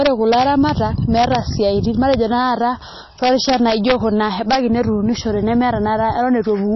ore kulo aramatak meeta isiaitin matejo tanakata toorishat naa ijio kuna ebaiki netuunishote kake eton itu epuku